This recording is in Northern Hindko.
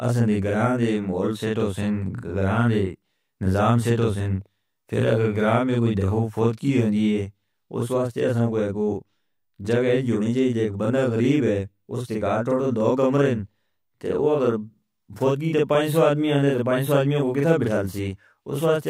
اساں دے گران دے محول سیٹ ہو سن گران دے نظام سیٹ ہو سن پھر اگر گران میں کوئی دیکھو فود کی ہوندی ہے اس واسطے اساں کو ایک جگہ جونی چاہیے۔ جیک بندہ غریب ہے اس دے کار ٹوٹل دو کمر ہیں تو وہ اگر فود کی تے پانچ سو آدمی آندے تے پانچ سو آدمیوں کو کتا بٹھال سی۔ اس واسطے